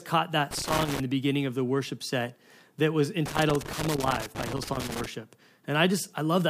caught that song in the beginning of the worship set that was entitled Come Alive by Hillsong Worship. And I just, I love